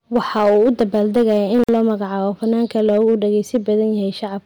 Waxa uu u dabaaldegayay in loo magacaabay fanaanka loogu dhageysiga badan yahay shabakada 'Apple